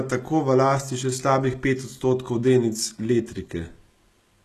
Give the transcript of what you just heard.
tako v lasti še slabih pet odstotkov delnic Letrike.